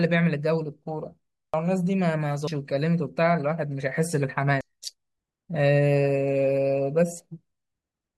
اللي بيعمل الجو للكورة لو الناس دي ما ما زطتش واتكلمت وبتاع الواحد مش هيحس بالحماس آه، بس